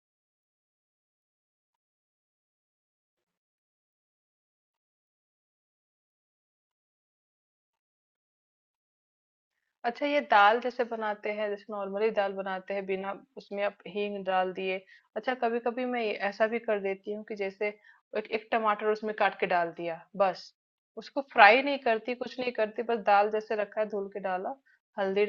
अच्छा ये दाल जैसे बनाते हैं जैसे नॉर्मली दाल बनाते हैं बिना उसमें आप हींग डाल दिए अच्छा कभी कभी मैं ये ऐसा भी कर देती हूँ कि जैसे एक, एक टमाटर उसमें काट के डाल दिया बस उसको फ्राई नहीं करती कुछ नहीं करती बस दाल जैसे रखा है धुल के डाला हल्दी